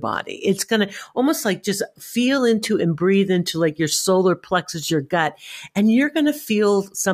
body. It's going to almost like just feel into and breathe into like your solar plexus, your gut, and you're going to feel